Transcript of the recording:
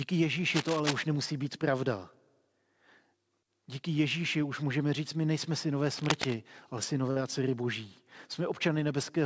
Díky Ježíši to ale už nemusí být pravda. Díky Ježíši už můžeme říct, my nejsme synové smrti, ale synové a dcery boží. Jsme občany nebeského